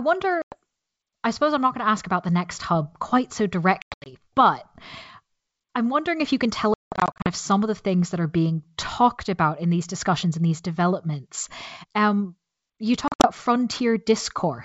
wonder, I suppose I'm not going to ask about the next hub quite so directly, but I'm wondering if you can tell us about kind of some of the things that are being talked about in these discussions and these developments. Um, you talk about frontier discourse